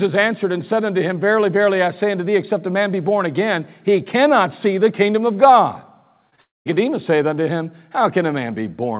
answered and said unto him, Verily, verily, I say unto thee, except a man be born again, he cannot see the kingdom of God. Nicodemus saith unto him, How can a man be born